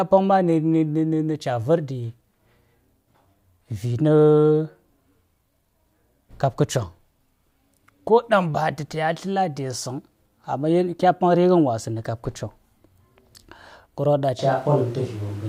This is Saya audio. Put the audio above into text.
capaŋ mami gh mari caɓor di, vigh kab ka Chong ko ɗaŋ ba ta ta ya sla lades vaŋ, amma kya paŋ righan wasaŋ na kab ka Chong. Ngarwon ɗaŋ ca polam ta viwom